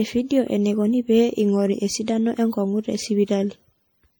tefidio enaikoni pee eingori esidano enkonu tesipitali.